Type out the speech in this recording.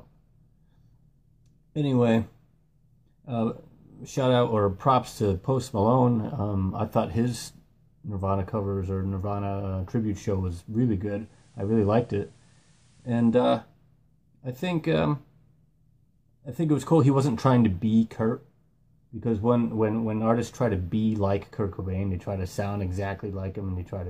Anyway, uh, shout out or props to Post Malone. Um, I thought his Nirvana covers or Nirvana uh, tribute show was really good. I really liked it, and uh, I think. Um, I think it was cool he wasn't trying to be Kurt because when when when artists try to be like Kurt Cobain, they try to sound exactly like him and they try to